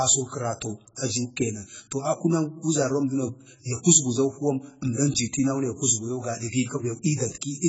kasoo kəratou, ajək kenan, to akunau, wujarromdə no ya kuzguzau kəma əmdan jii tiinau na ya kuzguzau gada giika beu ii datki